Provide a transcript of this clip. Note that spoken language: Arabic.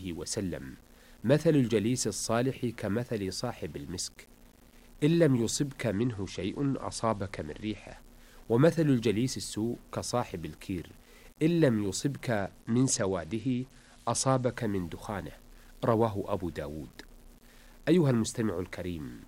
وسلم مثل الجليس الصالح كمثل صاحب المسك إن لم يصبك منه شيء أصابك من ريحه ومثل الجليس السوء كصاحب الكير إن لم يصبك من سواده أصابك من دخانه رواه أبو داود أيها المستمع الكريم،